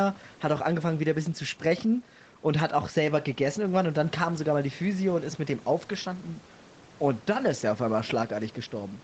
hat auch angefangen wieder ein bisschen zu sprechen und hat auch selber gegessen irgendwann und dann kam sogar mal die Physio und ist mit dem aufgestanden und dann ist er auf einmal schlagartig gestorben.